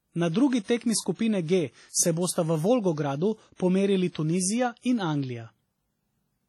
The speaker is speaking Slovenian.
Na drugi tekmi skupine G se bosta v Volgogradu pomerili Tunizija in Anglija.